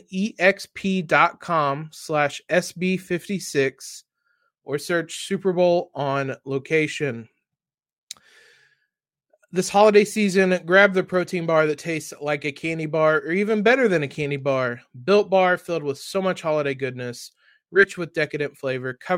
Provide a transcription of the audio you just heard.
exp.com slash SB56 or search Super Bowl on location this holiday season, grab the protein bar that tastes like a candy bar or even better than a candy bar. Built Bar filled with so much holiday goodness, rich with decadent flavor, covered